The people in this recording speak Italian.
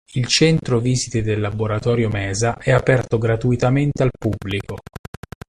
Il centro visite del Laboratorio Mesa è aperto gratuitamente al pubblico.